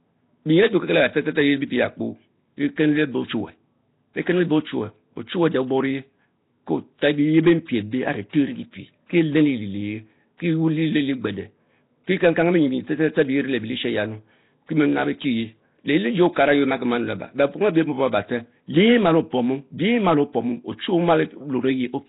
bergin ebie bie pie pie abramikpo, bekenle beybay octrine, ochswede o borige ko tebyeyeh aretor enikipie key lenun liegielchine, kieyword legiul alie gbedee kee kang kang benyin tse tse tse abee rilebee leshengmany Kiü bee nab bee key teah, Lelieje ekava byemakimaa enulabs bepom ebéy pom pom eba tsch beeh malo pom oehmwe omalo wnitie